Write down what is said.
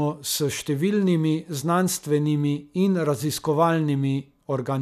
s številnimi znanstvenimi in raziskovalnimi